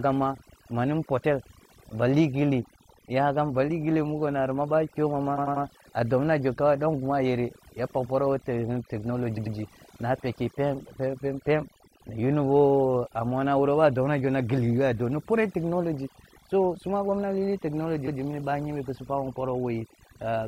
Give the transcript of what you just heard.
yakam ma ni mpitel ba lih ghilli nyakam, ba lih ghi vi muko ma ɓoh a ku’oh bama a dopna gho kawai ɗom ghi mu a yere ya pagh poroh wo tebe ni technology na paghi pem pem, pem, pem, na yuni ɓoh, a mona wuroba a dobna gho na ghilli yu’ah den ni poreh technology so suma ɓomna lili technology ɓah yimbi, ki su pagh wun poroh wo yi